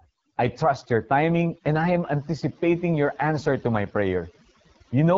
I trust your timing and I am anticipating your answer to my prayer. You